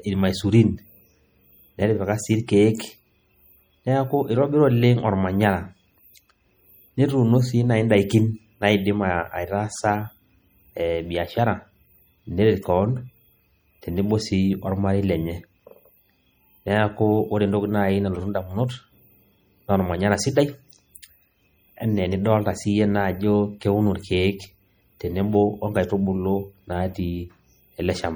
irmaisurin, netipika sii irkeek, neeku itobira oleng ormanyara. Netuuno si nai daikin naidim aitaasa biashara, neret keon, tenebo si ormarei lenye. Neeku ore entoki nai nalotu indamunot, naa ormanyara sidai, enaa enidolta siyie naa ajo keuno irkeek, tenebo onkaitubulu natii ele